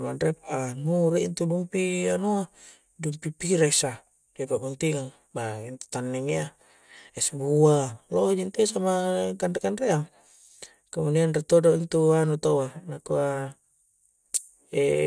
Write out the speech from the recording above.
re' pa anu rie' intu dumpi' anua' dumpi' piresa ri pa'buntingang bah intu' tanning iya, es buah lohe' ji intu' ya samang kanre-kanreang', kemudian re' todo intu' anu tawwa, nakua'